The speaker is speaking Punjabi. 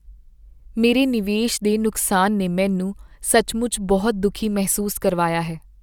ਮੇਰੇ ਨਿਵੇਸ਼ ਦੇ ਨੁਕਸਾਨ ਨੇ ਮੈਨੂੰ ਸੱਚਮੁੱਚ ਬਹੁਤ ਦੁਖੀ ਮਹਿਸੂਸ ਕਰਵਾਇਆ ਹੈ।